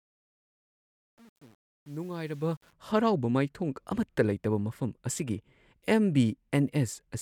ꯑꯃꯠꯇ ꯄꯨꯟꯗꯕ, ꯑꯃꯁꯨꯡ ꯅꯨꯡꯉꯥꯏꯔꯕ ꯍꯔꯥꯎꯕ ꯃꯥꯏꯊꯣꯡ ꯑꯃꯠꯇ ꯂꯩꯇꯕ , ꯃꯐꯝ ꯑꯁꯤꯒꯤ ꯑꯦꯝꯕꯤ ꯑꯦꯟ ꯑꯦꯁ